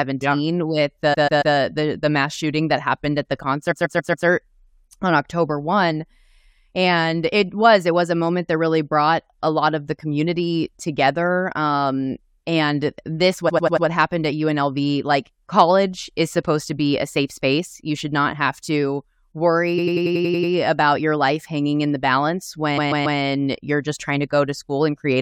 yeah. with the, the the mass shooting that happened at the concert on October 1 and it was it was a moment that really brought a lot of the community together um, and this what happened at UNLV like college is supposed to be a safe space you should not have to worry about your life hanging in the balance when you're just trying to go to school and create